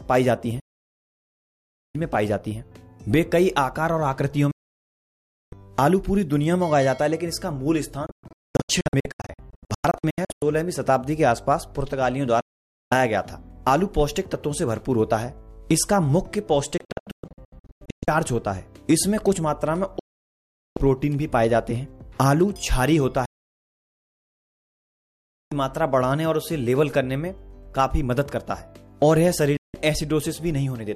पाई जाती हैं में पाई जाती हैं वे कई आकार और आकृतियों आलू पूरी दुनिया में उगाया जाता है लेकिन इसका मूल स्थान दक्षिण अमेरिका है भारत में है सोलहवीं शताब्दी के आसपास पुर्तगालियों द्वारा लाया गया था आलू पौष्टिक तत्वों से भरपूर होता है इसका मुख्य पौष्टिक तत्व स्टार्च होता है इसमें कुछ मात्रा में प्रोटीन भी पाए जाते हैं आलू छारी होता मात्रा बढ़ाने और उसे लेवल करने में काफ़ी मदद करता है और यह शरीर एसिडोसिस भी नहीं होने देता